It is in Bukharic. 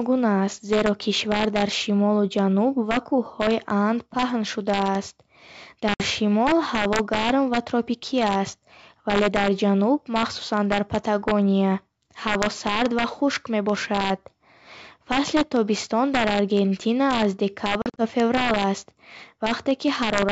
гуногун аст, зеро кишвар дар шимолу ҷануб ва кӯҳҳои Анд паҳн шудааст. Дар шимол ҳаво гарм ва тропикӣ аст, вале дар ҷануб, махсусан дар Патагония, ҳаво сард ва хушк мебошад. Фасли тобистон дар Аргентина аз декабр то феврал аст, вақте ки ҳарорат